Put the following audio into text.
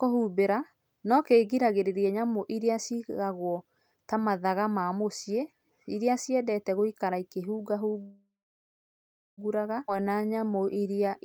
kũhumbĩra no kĩgiragĩrĩria nyamũ iria cigagwo ta mathaga ma mũciĩ iria ciendete gũikara ikĩhungahungũraga na nyamũ iria